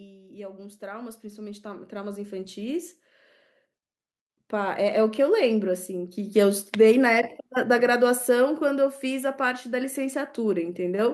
e- e alguns traumas, principalmente tra- traumas infantis. Pá, é, é o que eu lembro, assim, que, que eu estudei na época da, da graduação, quando eu fiz a parte da licenciatura, entendeu?